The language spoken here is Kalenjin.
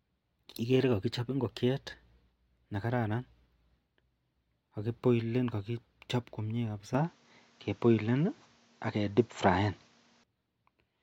igere kakichop ingokiet nekararan nekakiboilen kakichop komie kabisa akedipfraen